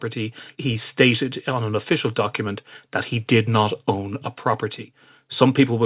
property, he stated on an official document that he did not own a property. Some people would